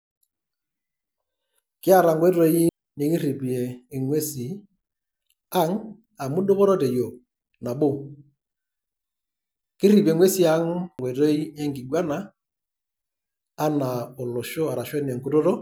kiata nkoitoi nikirripie ng`uesi ang amu dupoto te yiok, nabo kirripie ng`uesi ang nkoitoi e nkiguana anaa olosho arashu enaa enkutoto